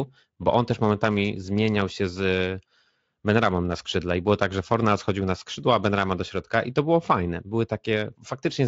bo on też momentami zmieniał się z Benramą na skrzydle i było tak, że Fornals chodził na skrzydła, a Benrama do środka i to było fajne. Były takie, faktycznie